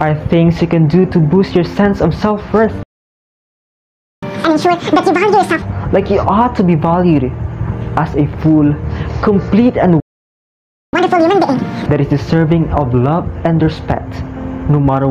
are things you can do to boost your sense of self worth and ensure that you value yourself like you ought to be valued as a full, complete, and wonderful human being that is deserving of love and respect no matter